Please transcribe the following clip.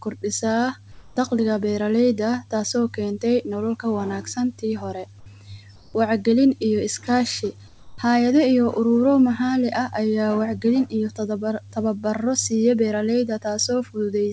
kordisa daqliga beera layda taaso keente nolool ka wanagsan ti hore. Wacya galiin iyo iskashi, haydha iyo ururo maxali aah aya wac galiin iyo tawabaro siye beeralayda taaso fudhudheyse